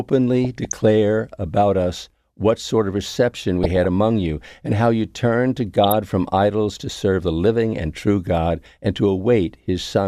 openly declare about us what sort of reception we had among you, and how you turned to God from idols to serve the living and true God, and to await his Son